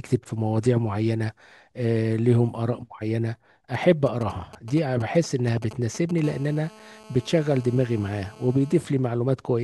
بتكتب في مواضيع معينة آه، ليهم آراء معينة أحب أقرأها دي أنا بحس إنها بتناسبني لأن أنا بتشغل دماغي معاه وبيضيف لي معلومات